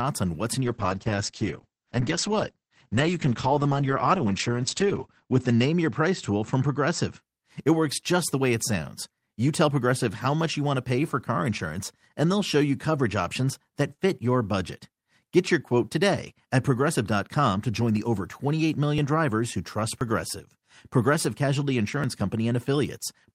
shots on what's in your podcast queue. And guess what? Now you can call them on your auto insurance too with the Name Your Price tool from Progressive. It works just the way it sounds you tell Progressive how much you want to pay for car insurance, and they'll show you coverage options that fit your budget. Get your quote today at progressive.com to join the over 28 million drivers who trust Progressive. Progressive Casualty Insurance Company and Affiliates.